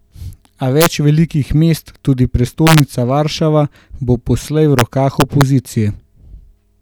A več velikih mest, tudi prestolnica Varšava, bo poslej v rokah opozicije.